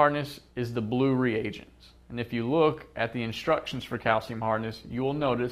hardness is the blue reagents. And if you look at the instructions for calcium hardness, you will notice